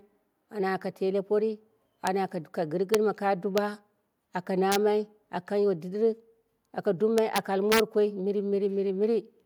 ana ako tegtile pori, ana ka gɨrgɨma ka duɓa aka namai aka kang yi wo dɨɗɨrik, aka dupmai aka al moot koi mɨrimɨrii